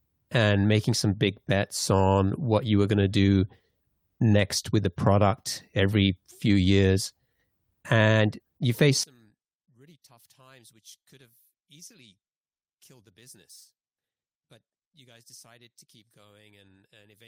and making some big bets on what you were going to do next with the product every few years. And you face some really tough times, which could have easily killed the business. But you guys decided to keep going and, and eventually